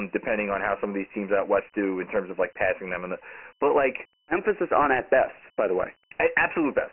depending on how some of these teams out west do in terms of like passing them. And the, but like emphasis on at best, by the way, at absolute best.